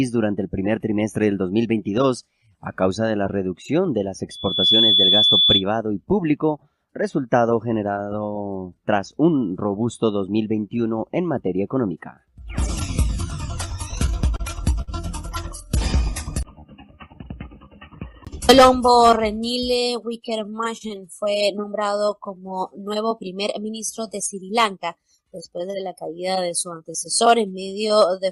durante el primer trimestre del 2022 a causa de la reducción de las exportaciones del gasto privado y público, resultado generado tras un robusto 2021 en materia económica. Colombo Renile Wickermachen fue nombrado como nuevo primer ministro de Sri Lanka después de la caída de su antecesor en medio de